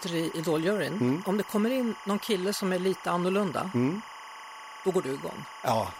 i Idoljuryn, mm. om det kommer in någon kille som är lite annorlunda, mm. då går du igång. Ja,